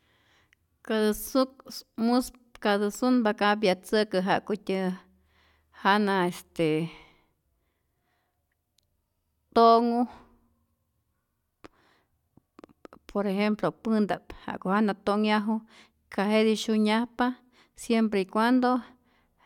Ka tä suk mus ka tä sunpa cambiatzäkä ja'kutyä jana este to'nhu, por ejemplo pänta'p ja'ku jana to'nhyaju ka jetij syunyajapa siempre y cuando